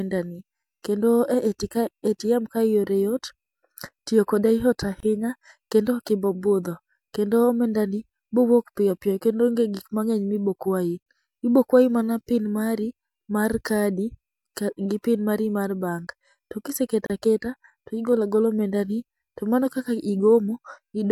omenda ni. Kendo e ATM kae yore yot tiyo kode yot ahinya kendo ok ibobudho. Kendo omenda ni bo wuok piyo piyo. Kendo onge gik mang'eny mi bo kwayi. Ibokwayi mana PIN mari mar kadi kod PIN mari mar bank. Tokiseketo aketa tigolo agola omenda ni to mano kaka igomo